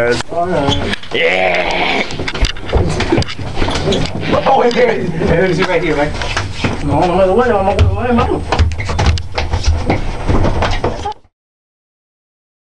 Corners. Yeah. oh, wait, there it is. There it is right here, right? No, no, no, no, no, no, no. Alright, that's it, that's it.